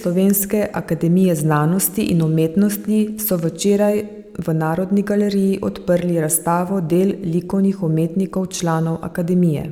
Slovenske akademije znanosti in umetnosti so včeraj v Narodni galeriji odprli razstavo del likovnih umetnikov članov Akademije.